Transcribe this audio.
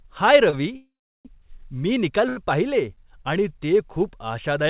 हाय रवी, मी निकाल पाहिले आणि ते खूप आशादायक